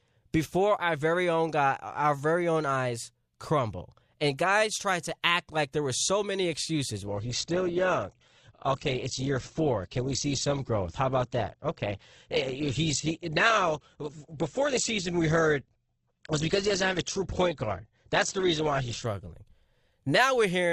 before our very own guy, our very own eyes crumble. And guys try to act like there were so many excuses. Well, he's still young. Okay, it's year four. Can we see some growth? How about that? Okay, eh, eh, he's he now. Before the season, we heard was because he doesn't have a true point guard. That's the reason why he's struggling. Now we're hearing